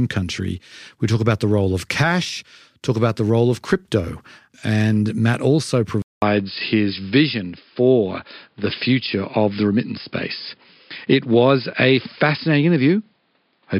country. We talk about the role of cash, talk about the role of crypto. And Matt also provides his vision for the future of the remittance space. It was a fascinating interview. Hope